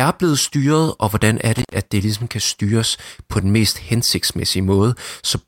er blevet styret, og hvordan er at det ligesom kan styres på den mest hensigtsmæssige måde, så